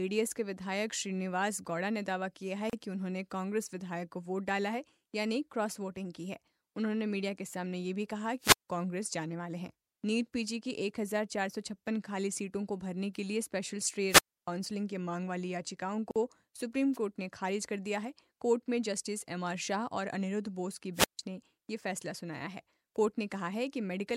JDS के विधायक श्रीनिवास गौड़ा ने दावा किया है कि उन्होंने कांग्रेस विधायक को वोट डाला है यानी क्रॉस वोटिंग की है उन्होंने मीडिया के सामने ये भी कहा कि कांग्रेस जाने वाले हैं नीट पीजी की 1456 खाली सीटों को भरने के लिए स्पेशल स्ट्रे काउंसलिंग की मांग वाली याचिकाओं को सुप्रीम कोर्ट ने खारिज कर दिया है कोर्ट में जस्टिस एम आर शाह और अनिरुद्ध बोस की ने ये फैसला सुनाया है कोर्ट ने कहा है कि मेडिकल